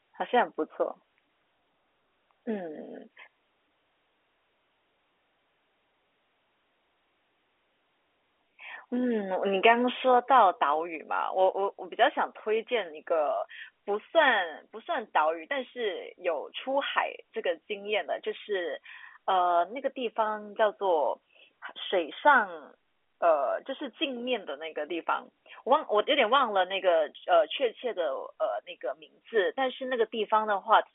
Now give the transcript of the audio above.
好像很不错。嗯，嗯，你刚刚说到岛屿嘛，我我我比较想推荐一个不算不算岛屿，但是有出海这个经验的，就是呃那个地方叫做水上，呃就是镜面的那个地方，我忘我有点忘了那个呃确切的呃那个名字，但是那个地方的话，就